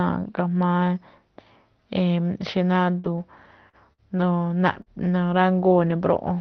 ga̱jma̱á ixe̱ naduun. Nurangoo̱ ne̱ rí mbroꞌon,